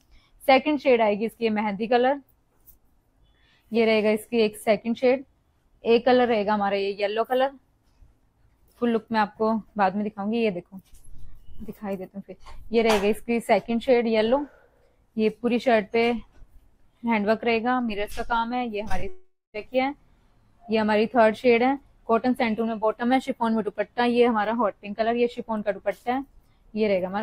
second shade आएगी इसकी mehndi colour ये रहेगा इसकी एक सेकंड शेड एक कलर रहेगा हमारा ये येलो कलर फुल लुक में आपको बाद में दिखाऊंगी ये देखो दिखाई देते हैं फिर ये रहेगा इसकी सेकंड शेड येलो ये पूरी शर्ट पे हैंडवर्क रहेगा मिरर्स का काम है ये हमारी रखी है ये हमारी थर्ड शेड है कॉटन सेंटू में बॉटम है शिफोन में दुपट्टा ये हमारा हॉट पिंक कलर ये शिफोन का दुपट्टा है ये रहेगा हमारा